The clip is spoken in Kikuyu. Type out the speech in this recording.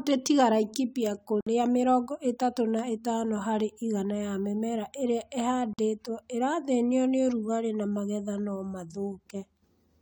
tiga Laikipia kũrĩa mĩrongo ĩtatũ na itano harĩ igana ya mĩmera ĩrĩa ĩhandĩtwo ĩrathĩnio nĩ ũrugarĩ na magetha no mathũke.